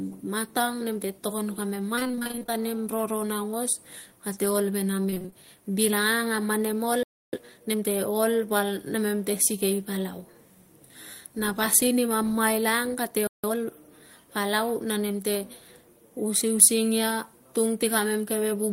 matang, nem te togon kamem mamain ta nem roron aungos kate ol ve namem bilangang a man nem ol, nem te ol val namem te sikei palau. Na pasin mamaila ang, kate ol palau na nem te usiusing ia tung ti kamem keve